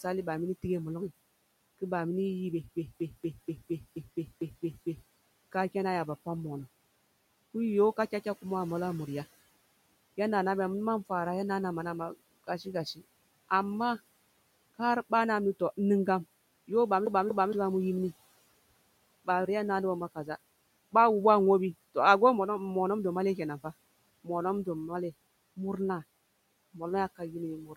misali ъah mun tighe molong ki bah mini yibe ka kya na aya ba pag mono ki yo ka kya kya kumo ah maloh ah muri ya ya nana ma ni man fara ya nana ma na ma gahsi gashi amma kar ъa nami ma nningham yoh ъh mini shigha mu yibni ban ya nani boh ma ni kaza ba ah wuboh ah ngho bi toh ago mollon mono mudo malleu kenan fa mono mudo mallen murna mollong yaka yunini murna